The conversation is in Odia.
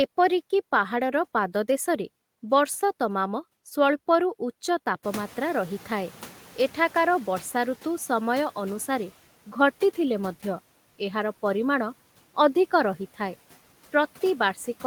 ଏପରିକି ପାହାଡ଼ର ପାଦଦେଶରେ, ବର୍ଷ ତମାମ ସ୍ୱଳ୍ପରୁ ଉଚ୍ଚ ତାପମାତ୍ରା ରହିଥାଏ, ଏଠାକାର ବର୍ଷା ଋତୁ ସମୟ ଅନୁସାରେ ଘଟିଥିଲେ ମଧ୍ୟ ଏହାର ପରିମାଣ ଅଧିକ ରହିଥାଏ, ପ୍ରତି ବାର୍ଷିକ